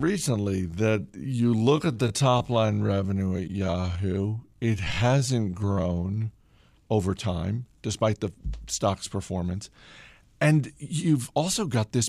recently that you look at the top line revenue at Yahoo, it hasn't grown over time despite the stock's performance. And you've also got this